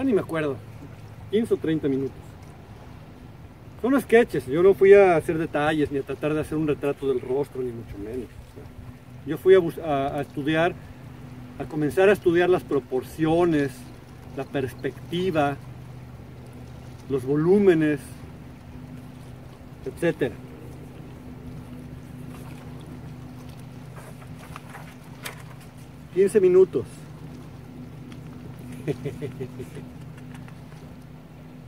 ni me acuerdo. 15 o 30 minutos. Son los sketches, yo no fui a hacer detalles ni a tratar de hacer un retrato del rostro, ni mucho menos. Yo fui a, estudiar, a comenzar a estudiar las proporciones, la perspectiva, los volúmenes, etc. 15 minutos.